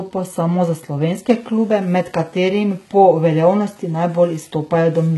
nastopal samo za slovenske klube, med katerimi po uveljavljenosti najbolj izstopajo